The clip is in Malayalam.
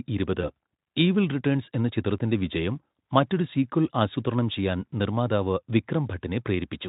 ഈവിൾ റിട്ടേൺസ്' എന്ന ചിത്രത്തിന്റെ വിജയം മറ്റൊരു സീക്വൽ ആസൂത്രണം ചെയ്യാൻ നിർമാതാവ് വിക്രം ഭട്ടിനെ പ്രേരിപ്പിച്ചു.